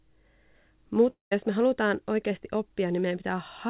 mutta jos me halutaan oikeasti oppia, niin meidän pitää hakea